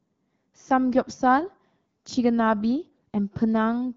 Samgyeopsal Chigenabe and Panang